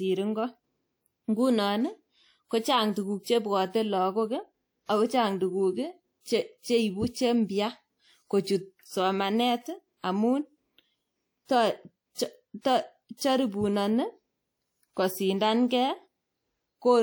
ngo. Ngunon ii kochang' tuguk chebwote logok ii ako kochang' tuguk cheibu cheimpya kochut somanet amun um joribunoni kosindangei ko